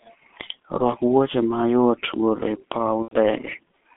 Rwak wuoche ma yot golo e paw ndege.